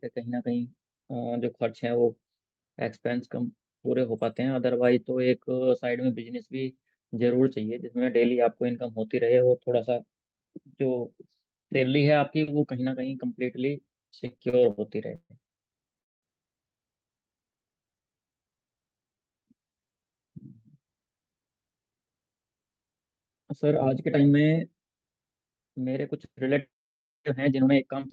कहीं ना कहीं अ, जो खर्च है वो एक्सपेंस कम पूरे हो पाते हैं अदरवाइज तो एक साइड में बिजनेस भी जरूर चाहिए जिसमें डेली आपको इनकम होती रहे और थोड़ा सा जो सैलरी है आपकी वो कहीं ना कहीं कंप्लीटली सिक्योर होती रहे सर आज के टाइम में मेरे कुछ रिलेटिव हैं जिन्होंने एक काम